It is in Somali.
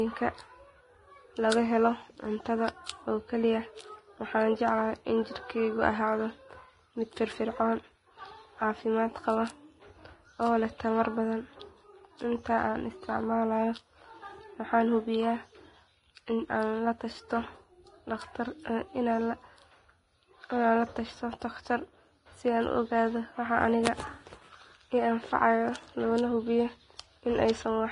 laga helo cuntada oo kaliya waxaana jeclahay in jirkeyga ahaado mid firfircoon caafimaad qaba oo leh tamar badan inta aan isticmaalayo waxaan hubiyaa in aan la tashado takhtar si aan u ogaado waxa aniga i anfacaya loona hubiyo in aysan